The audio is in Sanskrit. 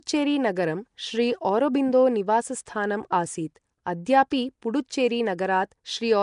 पुडुचेरी नगरं श्रीऔरोबिन्दो निवासस्थानम् आसीत्, अद्यापि पुडुचेरी नगरात्